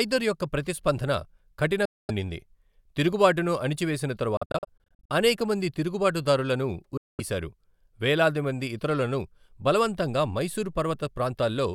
హైదర్ యొక్క ప్రతిస్పందన కఠినంగా ఉండింది, తిరుగుబాటును అణచివేసిన తరువాత, అనేక మంది తిరుగుబాటుదారులను ఉరితీశారు, వేలాది మంది ఇతరులను బలవంతంగా మైసూర్ పర్వత ప్రాంతాల్లో